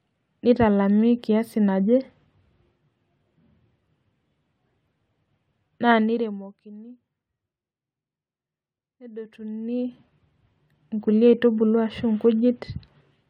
neitalami kiasi naje, naa naremokini, nedotunu inkule aitubulu ashu inkujit